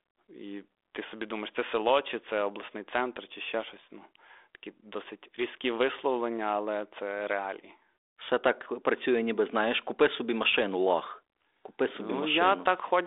І ти собі думаєш, це село, чи це обласний центр, чи ще щось. Ну, Такі досить різкі висловлення, але це реалії. Все так працює, ніби знаєш, купи собі машину лах. Купи собі. машину. Ну, Я так ходячи